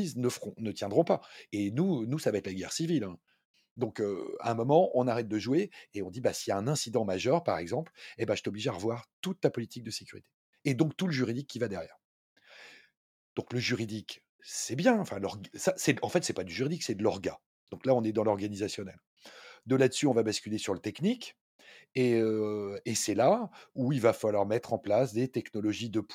ne, feront, ne tiendront pas. Et nous, nous, ça va être la guerre civile. Hein. Donc, à un moment, on arrête de jouer et on dit, bah, s'il y a un incident majeur, par exemple, eh ben, je t'oblige à revoir toute ta politique de sécurité. Et donc, tout le juridique qui va derrière. Donc, le juridique, c'est bien. Enfin, ça, en fait, ce n'est pas du juridique, c'est de l'orga. Donc là, on est dans l'organisationnel. De là-dessus, on va basculer sur le technique. Et, c'est là où il va falloir mettre en place des technologies de